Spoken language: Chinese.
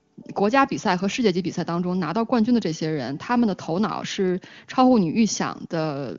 国家比赛和世界级比赛当中拿到冠军的这些人，他们的头脑是超乎你预想的